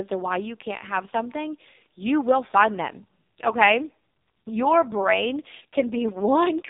as to why you can't have something, you will find them, okay? Your brain can be one